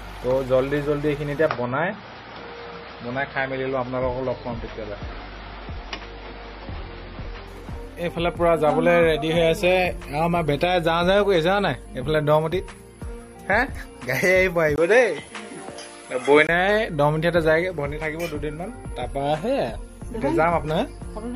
তো জলদি জলদি এইখিনি এটা বনাই বনাই খাই মেলি লো আপনাদের লগ পাম তেতিয়ালে এইফালে পুরা যাবলে রেডি হয়ে আছে আমার বেটায় যা যায় কইছে না এইফালে দমতি হ্যাঁ গাড়ি আই পাইব রে বইনাই দমতি এটা যায় বনি থাকিব দুদিনমান তারপর হে যাম আপনা